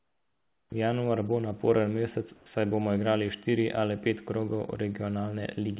Januar bo naporen mesec, saj bomo igrali štiri ali pet krogov Regionalne lige.